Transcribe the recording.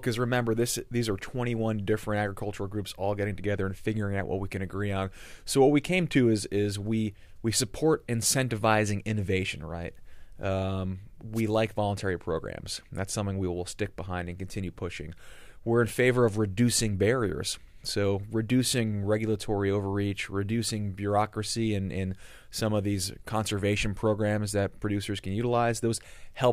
because remember this these are 21 different agricultural groups all getting together and figuring out what we can agree on so what we came to is is we we support incentivizing innovation right um, we like voluntary programs. That's something we will stick behind and continue pushing. We're in favor of reducing barriers. So, reducing regulatory overreach, reducing bureaucracy in, in some of these conservation programs that producers can utilize, those help